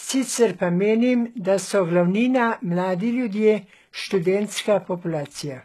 Sicer pa menim, da so glavnina mladi ljudje, študentska populacija.